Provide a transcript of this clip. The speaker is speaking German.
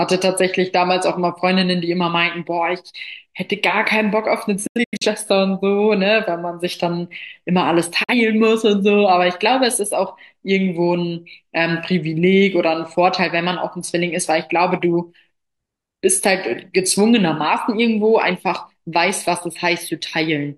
hatte tatsächlich damals auch immer Freundinnen, die immer meinten, boah, ich hätte gar keinen Bock auf eine Zwillingsschwester und so, ne, weil man sich dann immer alles teilen muss und so. Aber ich glaube, es ist auch irgendwo ein ähm, Privileg oder ein Vorteil, wenn man auch ein Zwilling ist, weil ich glaube, du bist halt gezwungenermaßen irgendwo einfach weißt, was es heißt zu teilen.